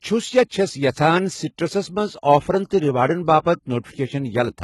چُھس یا چھَس یژھان سِٹرسس منٛز آفرَن تہٕ ریوارڑَن باپتھ نوٹفکیشن یَلٔۍ